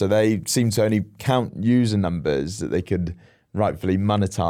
they seem to only count user numbers that they could rightfully monetize.